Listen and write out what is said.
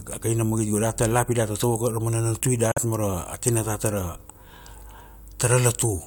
a kaina magit go. Data la pi data tovo ka, amana natui dat mara, a tinata tara, tara latu.